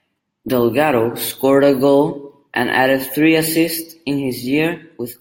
Delgado scored a goal and added three assists in his year with